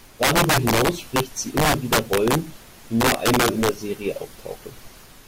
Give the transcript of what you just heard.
Darüber hinaus spricht sie immer wieder Rollen, die nur einmal in der Serie auftauchen.